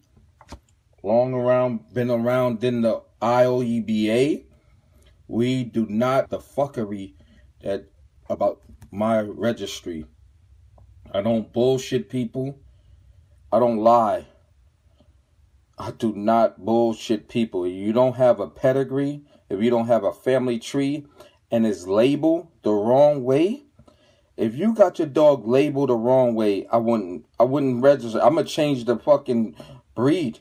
long around been around than the IOEBA. We do not the fuckery at about my registry. I don't bullshit people. I don't lie. I do not bullshit people. You don't have a pedigree, if you don't have a family tree and it's labeled the wrong way, if you got your dog labeled the wrong way, I wouldn't I wouldn't register. I'm gonna change the fucking breed.